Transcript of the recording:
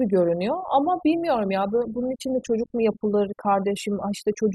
görünüyor. Ama bilmiyorum ya bö- bunun için de çocuk mu yapılır kardeşim? Ah işte